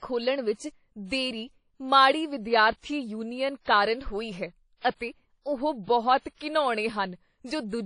ਖੋਲ੍ਹਣ ਵਿੱਚ ਦੇਰੀ ਮਾੜੀ ਵਿਦਿਆਰਥੀ ਯੂਨੀਅਨ ਕਾਰਨ ਹੋਈ ਹੈ ਅਤੇ ਉਹ ਬਹੁਤ ਘਿਣਾਉਣੇ ਹਨ ਜੋ